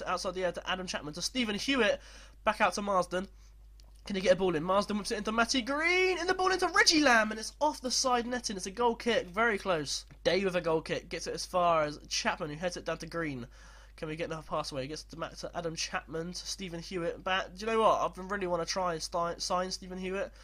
it outside the air to Adam Chapman. To Stephen Hewitt. Back out to Marsden. Can he get a ball in? Marsden whips it into Matty Green. And the ball into Reggie Lamb. And it's off the side netting. It's a goal kick. Very close. Day with a goal kick. Gets it as far as Chapman, who heads it down to Green. Can we get another pass away? Gets the back to Adam Chapman, to Stephen Hewitt. Do you know what? I really want to try and sign Stephen Hewitt